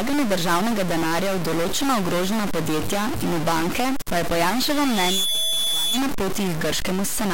Vlaganje državnega denarja v določena ogrožena podjetja in v banke pa je po Janševem mnenju pospeševanje na poti k grškemu